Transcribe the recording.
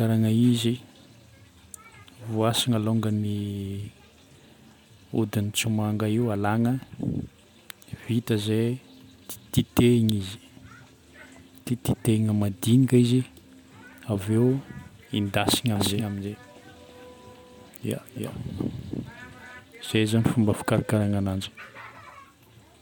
izy: voasina alongany ny hodin'ny tsomanga io, alagna. Vita zay titititehigna izy, titititehigna madinika izy avy eo endasina amizay. Ya. Zay zagny fomba fikarakarana ananjy.